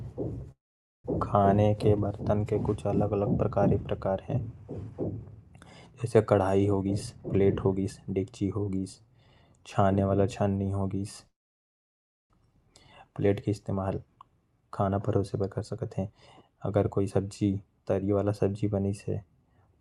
खाए के बरतन के अलग अलग कुछ ये प्रकार है। कढ़ाई, डिक्ची, प्लेट, चमच। जैसे डिक्ची के उपयोग पानी भरे बर कर सकत हैं। कढ़ाई